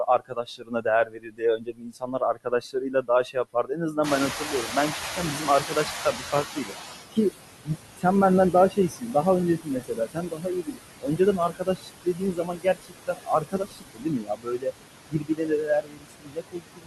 arkadaşlarına değer verirdi. Önceden insanlar arkadaşlarıyla daha şey yapardı. En azından ben hatırlıyorum. Ben küçükken bizim arkadaşlıklar bir farklıydı. Ki m- sen benden daha şeysin, daha öncesin mesela. Sen daha iyi bilirsin. Önceden arkadaşlık dediğin zaman gerçekten arkadaşlıktı değil mi ya? Böyle birbirine değer verirsin. Ne konuşulu